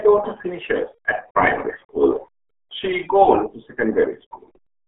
daughter finishes at primary school, she'll go on to secondary school